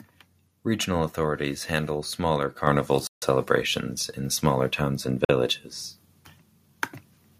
Regional authorities handle smaller Carnival celebrations in smaller towns and villages.